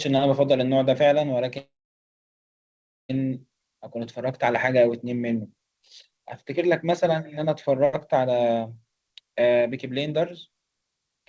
ان انا بفضل النوع ده فعلا ولكن ممكن اكون اتفرجت على حاجه او اتنين منه افتكر لك مثلا ان انا اتفرجت على آه، بيكي بليندرز